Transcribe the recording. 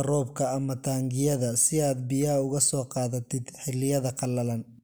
roobka/taangiyada si aad biyaha uga soo qaadatid xilliyada qalalan.